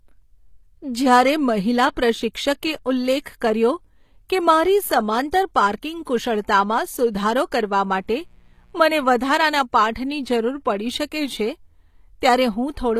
જ્યારે મહિલા પ્રશિક્ષકે ઉલ્લેખ કર્યો કે મારી સમાંતર પાર્કિંગ કુશળતામાં સુધારો કરવા માટે મને વધારાના પાઠની જરૂર પડી શકે છે, ત્યારે હું થોડો